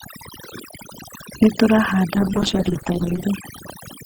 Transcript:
Nĩtũrahanda mboco rita rĩrĩ.